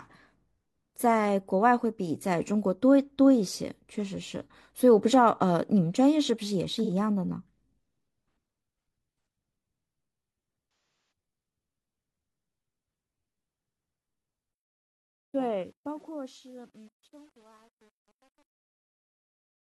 在国外会比在中国多多一些，确实是。所以我不知道，呃，你们专业是不是也是一样的呢？对，包括是嗯生活啊、学习，包括是就业，就是